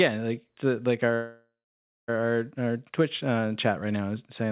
again, like the, like our our, our Twitch uh, chat right now is saying